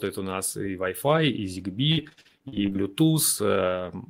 у нас и Wi-Fi, и ZigBee, и Bluetooth. Э,